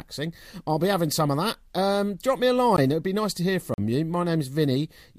relaxing. I'll be having some of that. Um, drop me a line. It would be nice to hear from you. My name is Vinney.